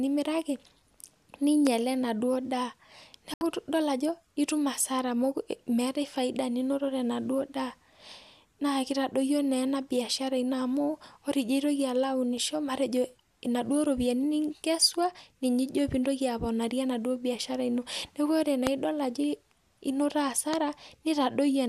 nimiraki ninyiale enaduo daa Niaku idol ajo itum asara meetai faida ninoto tenaduo daa naa kitadoyio naa ena biashara ino amu ore ijo aitoki alo aunisho matejo inaduo ropiani ninkeswa ninche ijo piintoki aaponarie enaduo biashara inoa. Niaku ore naa idol ajo inoto asara nitadoyio